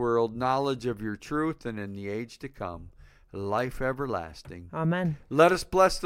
world knowledge of your truth and in the age to come life everlasting. Amen. Let us bless the